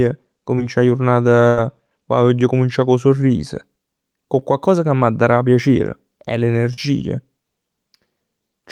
cumenc 'a jurnat, 'a voglio cumincià cu 'o sorris. Cu coccos che m'adda rà piacere, è l'energia.